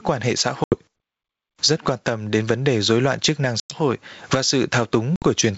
quan hệ xã hội, rất quan tâm đến vấn đề rối loạn chức năng hội và sự thao túng của truyền